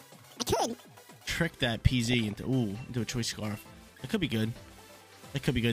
I could trick that PZ into, ooh, into a Choice Scarf. That could be good. That could be good.